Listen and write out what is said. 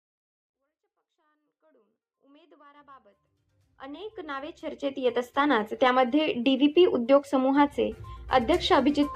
वरच्या पक्षांकडून उमेदवाराबाबत अनेक नावे चर्चेत येत असतानाच त्यामध्ये डी व्ही पी उद्योग समूहाचे अध्यक्ष अभिजित